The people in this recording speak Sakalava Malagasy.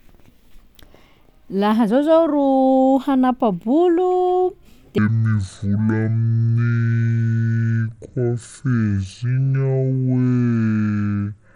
Laha zaho zô ro hanapa-bolo de mivola amin'ny coiffeuse igny aho hoe